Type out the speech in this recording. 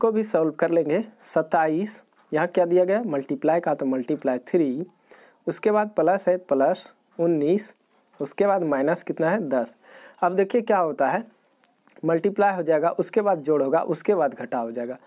इसको भी सॉल्व कर लेंगे सत्ताईस यहाँ क्या दिया गया मल्टीप्लाई का तो मल्टीप्लाई थ्री उसके बाद प्लस है प्लस उन्नीस उसके बाद माइनस कितना है दस अब देखिए क्या होता है मल्टीप्लाई हो जाएगा उसके बाद जोड़ होगा उसके बाद घटा हो जाएगा